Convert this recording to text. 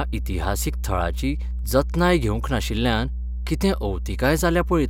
इतिहासीक थळाची जतनाय घेवंक नाशिल्ल्यान कितें अवतिकाय जाल्या पळय